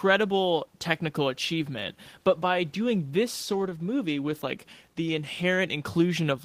incredible technical achievement. But by doing this sort of movie with like the inherent inclusion of